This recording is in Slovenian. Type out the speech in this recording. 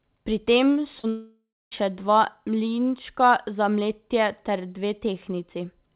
Pri tem so še dva mlinčka za mletje ter dve tehtnici.